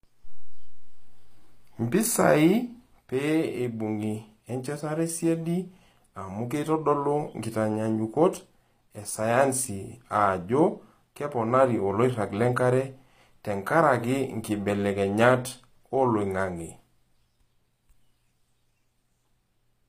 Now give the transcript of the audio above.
Mpisai pee eibungi enchetare siadi amu keitodolu nkitanyaanyukot e sayansi ajo keponari oloirag lenkare tenkaraki nkibelekenyat oloingange.